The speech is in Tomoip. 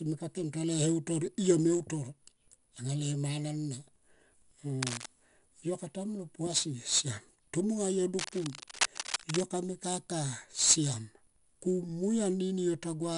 me kakem tale utor yo me utor ale mana na. Yo kata mlo puka si slam tomung anga yo dukum yo kame kaka slam tomung anga yo dukum yo kame kaka slam mui anini yo ta